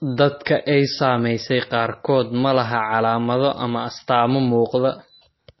Dadka ay saamaysay qaarkood ma laha calaamado ama astaamo muuqda.